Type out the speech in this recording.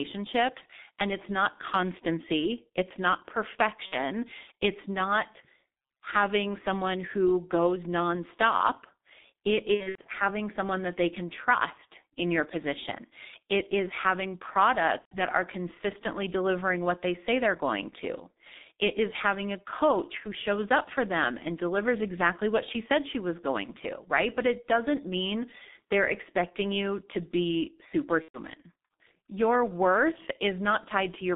relationships, and it's not constancy, it's not perfection, it's not having someone who goes nonstop. It is having someone that they can trust in your position. It is having products that are consistently delivering what they say they're going to. It is having a coach who shows up for them and delivers exactly what she said she was going to, right? But it doesn't mean they're expecting you to be superhuman. Your worth is not tied to your